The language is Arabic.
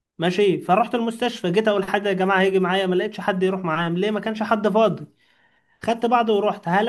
ماشي فرحت المستشفى جيت اقول حد يا جماعه هيجي معايا ما لقيتش حد يروح معايا ليه ما كانش حد فاضي خدت بعضه ورحت هل